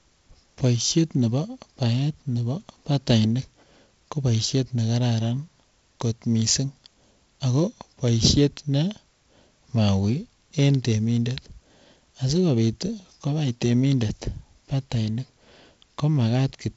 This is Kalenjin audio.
Boishet nebo baet nebo batainik ko boishet ne kararan kot missing ako boishet ne mauuii en temindet asikopit konai temindet batainik ko makat